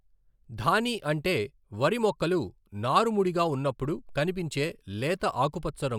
ధానీ అంటే వరి మెుక్కలు నారు ముడిగా ఉన్నప్పుడు కనిపించే లేత ఆకుపచ్చ